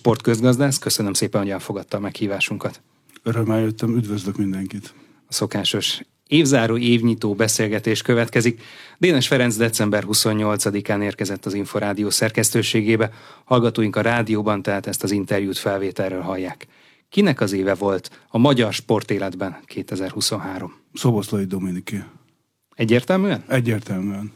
sportközgazdász, köszönöm szépen, hogy elfogadta a meghívásunkat. Örömmel jöttem, üdvözlök mindenkit. A szokásos évzáró évnyitó beszélgetés következik. Dénes Ferenc december 28-án érkezett az Inforádió szerkesztőségébe, hallgatóink a rádióban, tehát ezt az interjút felvételről hallják. Kinek az éve volt a magyar sportéletben 2023? Szoboszlai Dominiké. Egyértelműen? Egyértelműen,